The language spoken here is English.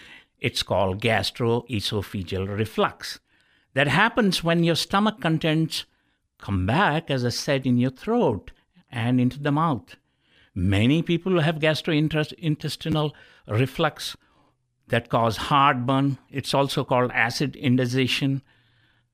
It's called gastroesophageal reflux. That happens when your stomach contents come back, as I said, in your throat and into the mouth. Many people have gastrointestinal reflux that cause heartburn. It's also called acid indigestion.